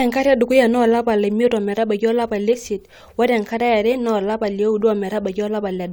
enkata edukuya naa olapa leimiet o metabaiki olapa leisiet ,ore enkata e are naa olapa lioudo ometabaiki olapa le